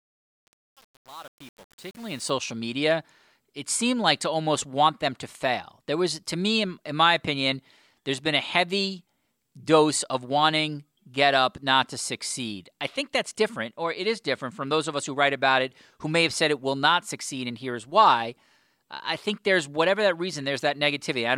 that caused a lot of people, particularly in social media, it seemed like to almost want them to fail. There was, to me, in, in my opinion, there's been a heavy dose of wanting get up not to succeed. I think that's different, or it is different from those of us who write about it who may have said it will not succeed, and here's why. I think there's whatever that reason, there's that negativity. I